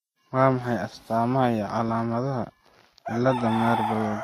Waa maxay astaamaha iyo calaamadaha cillada Merlob